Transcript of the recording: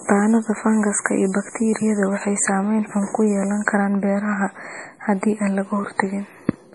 Kutaannada, fangaska, iyo bakteeriyada waxay saameyn xun ku yeelan karaan beeraha haddii aan laga hortagin.